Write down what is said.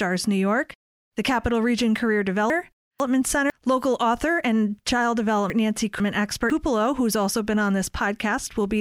Stars New York, the Capital Region Career Development Center, local author and child development expert Nancy Cupolo, who's also been on this podcast, will be